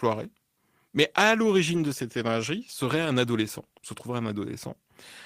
déploierait, mais à l'origine de cette énergie serait un adolescent, se trouverait un adolescent,